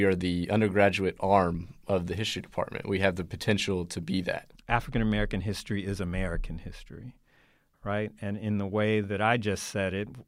are the undergraduate arm of the history department. We have the potential to be that. African American history is American history, right? And in the way that I just said it,